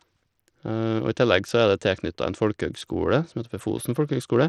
Og i tillegg så er det tilknyttet en folkehøgskole, som heter for Fosen folkehøgskole.